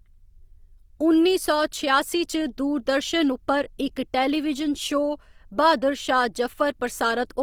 उन्नी सौ छेआसी च दूरदर्शन उप्पर इक टेलीविजन शो बहादुर शाह जफर प्रसारत